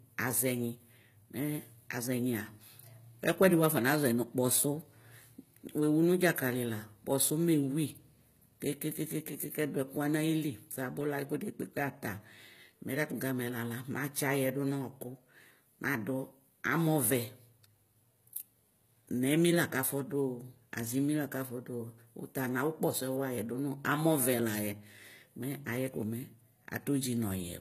azɛnyɩ mʋɛ azenyɩ ɛkʋɛdɩ wafɔ nazɔɛ nʋ kpɔsʋ wʋwʋ dzakalila kpɔsʋ mɛ ewʋi kekekeke kedʋ ɛkʋwa nayɩli abʋla ɛkʋedi kpekpe ata mɛ tatʋ gamɛ lala matsɩ ayɛ dʋnʋ ɔkʋ madʋ amɔvɛ nɛmi laka fɔdʋ o azɩmɩ lakʋ afɔdʋo wʋta nawʋ kpɔsɔ wayɛ dʋnʋ amɔvɛ layɛ mɛ ayɛ komɛ atɔdzɩ noyǝ.